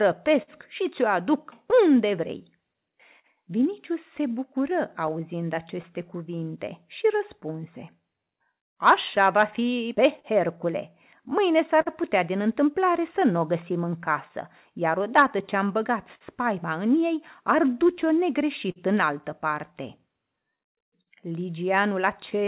răpesc și ți-o aduc unde vrei. Vinicius se bucură auzind aceste cuvinte și răspunse. Așa va fi pe Hercule. Mâine s-ar putea din întâmplare să nu o găsim în casă, iar odată ce am băgat spaima în ei, ar duce-o negreșit în altă parte. Ligianul acela